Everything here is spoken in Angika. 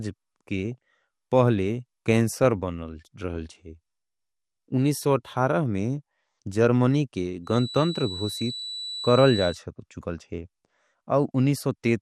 रहल छे और उन्नीस सौ इक्खटर में।